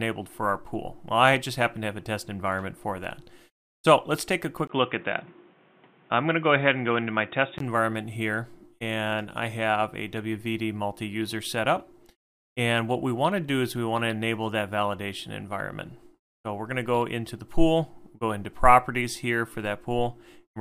enabled for our pool. Well, I just happen to have a test environment for that. So let's take a quick look at that. I'm going to go ahead and go into my test environment here, and I have a WVD multi-user setup. And what we want to do is we want to enable that validation environment. So we're going to go into the pool, go into properties here for that pool. And